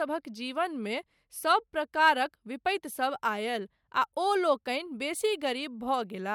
जीवनमे सब प्रकारक विपत्तिसब आयल आ ओ लोकनि बेसी गरीब भऽ गेलाह।